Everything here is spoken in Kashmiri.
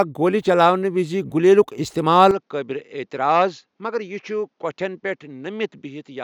گوٗلہِ چلاونہٕ وزِ غلیلُک استعمال قابلِ اعتراض ، مگر یہِ چھُ کۄٹھٮ۪ن پٮ۪ٹھ نٔمِتھ، بِہتھ یا